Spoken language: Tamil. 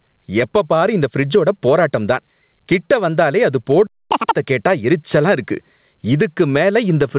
எப்ப பாரு இந்த ஃபிரிட்ஜோட போராட்டம் தான், கிட்ட வந்தாலே அது போடுற சத்தத்த கேட்டா எரிச்சலா இருக்கு. இதுக்கு மேல இந்த